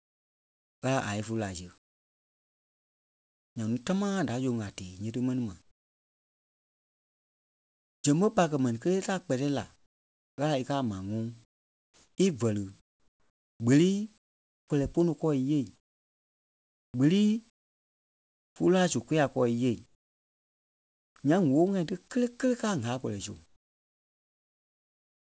Ɣâla a ífulu-laa sîɣe. Nyaŋ núu támaa da yɔŋkaa tée nyiti mɛni ma. Zɛŋ ɓé ɓa kɛ̀ ḿɛnii kelee da kpɛtɛɛ la Ɣâla é kɛ́ a maa ŋuŋ í vɛli kpelii kɔlɔi pono kɔɔ íyee, kpelii fúlu-laa su kôyaa kɔɔ íyee. Nyaŋ wóo ŋa tí kelee kélee káa ŋâla-kɔlɔi su